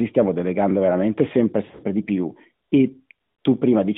stiamo delegando veramente sempre, sempre di più. E tu prima